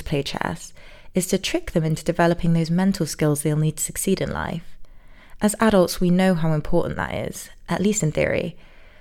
play chess is to trick them into developing those mental skills they'll need to succeed in life. As adults, we know how important that is, at least in theory.